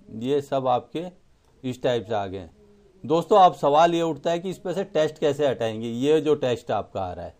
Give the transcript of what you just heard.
ये सब आपके इस टाइप से आ गए हैं दोस्तों आप सवाल ये उठता है कि इस पर से टेस्ट कैसे हटाएंगे ये जो टेस्ट आपका आ रहा है